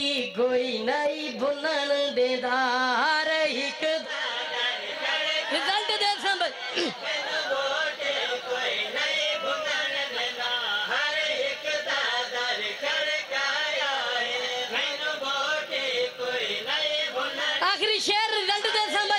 कोई नहीं भुनन देदार हिक